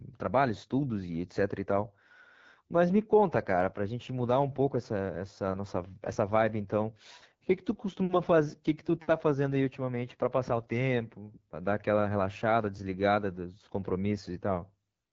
trabalho, estudos e etc e tal. Mas me conta, cara, pra gente mudar um pouco essa, essa nossa, essa vibe, então, o que que tu costuma fazer, o que que tu tá fazendo aí ultimamente pra passar o tempo, pra dar aquela relaxada, desligada dos compromissos e tal?